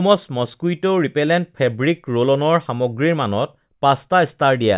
Odomos mosquito repellent fabric ৰোলঅ'নৰ সামগ্ৰীৰ মানত পাঁচটা ইষ্টাৰ দিয়া